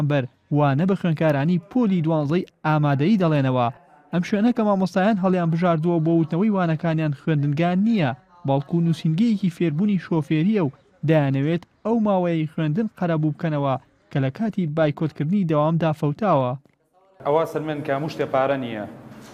بەرامبەر وانە بە خوێنکارانی پۆلی دوانزەی ئامادەی دەڵێنەوە ئەم شوێنە کە مامۆستایان هەڵیان بژاردووە بۆ وتنەوەی وانەکانیان خوێندنگان نییە باڵکو و نووسنگەیەکی فێربوونی شۆفێریە و دایانەوێت ئەو ماوەیە خوێندن قەرەبوو بکەنەوە کە لە کاتی بایکۆتکردنی دەوامدا فەوتاوە ئەوە سەرمن کە مشتێ پارە نییە